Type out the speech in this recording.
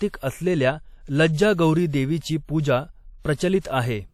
असलेल्या लज्जा गौरी देवीची पूजा प्रचलित आहे.